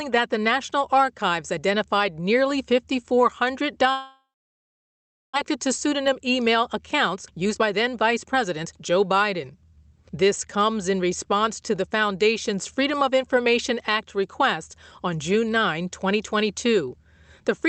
that the National Archives identified nearly 5,400 connected to pseudonym email accounts used by then Vice President Joe Biden. This comes in response to the foundation's Freedom of Information Act request on June 9, 2022. The